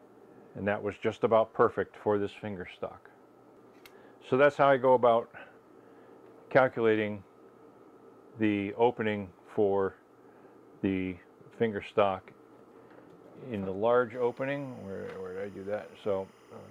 and that was just about perfect for this finger stock. So that's how I go about calculating the opening for the finger stock in the large opening. Where, where did I do that? So I'm